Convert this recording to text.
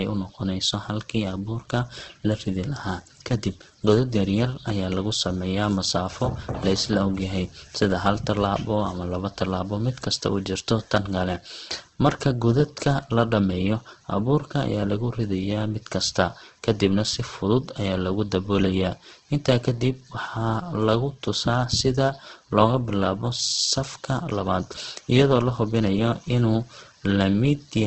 ay u noqonayso halkii abuurka la ridi lahaa. Kadib, godad yaryar ayaa lagu sameeyaa masaafo la isla ogyahay, sida hal talaabo ama laba talaabo mid kasta u jirto tan kale. Marka godadka la dhammeeyo, abuurka ayaa lagu ridayaa mid kasta, kadibna si fudud ayaa lagu daboolayaa. Intaa kadib, waxaa lagu tusaa sida looga bilaabo safka labaad, iyadoo la hubinayo inuu la mid